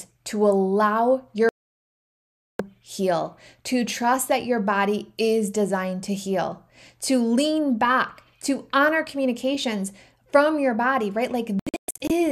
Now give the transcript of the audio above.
to allow your heal, to trust that your body is designed to heal, to lean back, to honor communications from your body, right? Like, this is